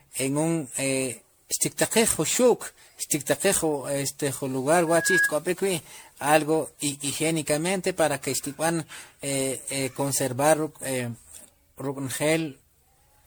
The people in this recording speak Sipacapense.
en un xtaqiij jun xu'k, xtktaqiij jun lugar wa'chi' xtk'ob'ik wi' algo higenikamente para ke xtkb'an konservar ruk'njel e